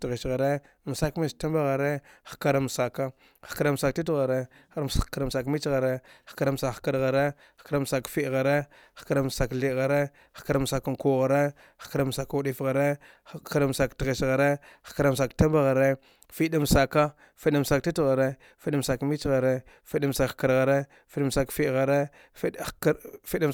tghes ghare, msak mice temba ghare, hkar msaka, hkar msaka tit ghare, hkar msaka mice ghare, hkar msaka hkar share, hkar mska mfe e ghare, hkar msaka iheɗ ghare, hkar msaka muku ghare, hkar msaka hwuhf ghare, hkarm saka teghes ghare, hkarm saka temba ghare, fe'em saka, fe'en saka tit kweghare, fe'en saka mice ghare, fe'en sakam hkar- ghare, fe'en sakem wu-if ghare, fe'en